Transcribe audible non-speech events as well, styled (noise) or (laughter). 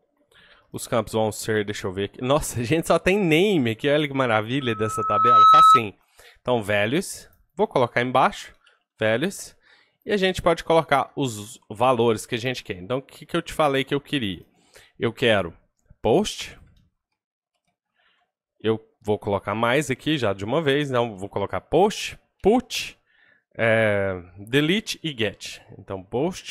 Os campos vão ser, deixa eu ver aqui. Nossa, a (laughs) gente só tem name aqui, olha que maravilha dessa tabela. fácil. Então, values, vou colocar embaixo, values. E a gente pode colocar os valores que a gente quer. Então, o que, que eu te falei que eu queria? Eu quero post. Eu vou colocar mais aqui já de uma vez. não? vou colocar post, put é, delete e get. Então, post,